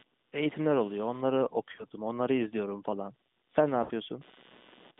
Eğitimler oluyor. Onları okuyordum. Onları izliyorum falan. Sen ne yapıyorsun?